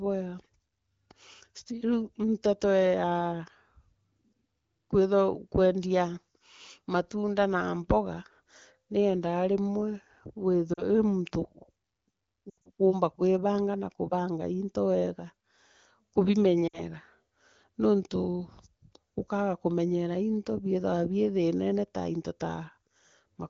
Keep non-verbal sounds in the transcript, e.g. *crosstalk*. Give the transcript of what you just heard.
bwega *hesitation* still nyeto ya *hesitation* kwitherwa kwendia matunda na mpoya niendaa rimwe withirwe wi muntu u- u- ukuumbe kwibonga na kubanya into bega kubimenyera nuntu ukaaga kumenyera into bithaa bii bii thinane ta into ta